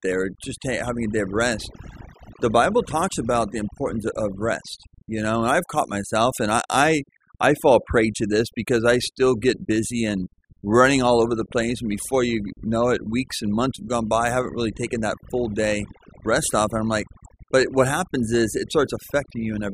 there, just ta- having a day of rest. The Bible talks about the importance of rest, you know, and I've caught myself and I, I I fall prey to this because I still get busy and running all over the place. And before you know it, weeks and months have gone by. I haven't really taken that full day rest off. And I'm like, but what happens is it starts affecting you in every